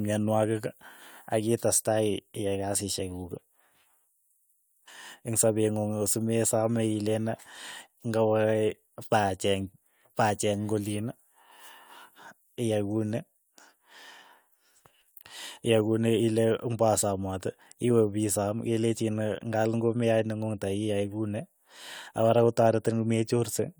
myonwogik akitestai iiai kasishek kuuk, ingsapeet ng'ung simesame ileen ng'awa pacheeng pacheeng ing'oliin, iai kuni, iai kuni ile mbosamate iwe pisam kelechin ngalen komeaye neng'ung ta iyae kuni. akora kotaretin kimechorse.